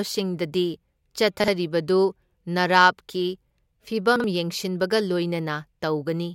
ꯑꯅꯥꯕꯁꯤꯡꯗꯗꯤ, ꯆꯠꯊꯔꯤꯕꯗꯨ ꯅꯔꯚꯀꯤ ꯐꯤꯚꯝ ꯌꯦꯡꯁꯤꯟꯕꯒ ꯂꯣꯢꯅꯅ ꯇꯧꯒꯅꯤ꯫